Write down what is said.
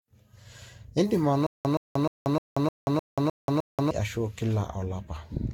indim anoto ashu kila olapa.